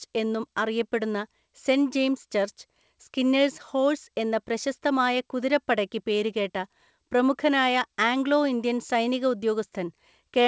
എന്നും അറിയപ്പെടുന്ന saint James church, Skinner's horse എന്ന പ്രശസ്തമായ കുതിരപ്പടയ്ക്ക് പേരുകേട്ട, പ്രമുഖനായ ആംഗ്ലോ ഇന്ത്യൻ സൈനിക ഉദ്യോഗസ്ഥൻ